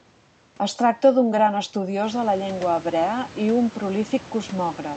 Es tracta d'un gran estudiós de la llengua hebrea i un prolífic cosmògraf.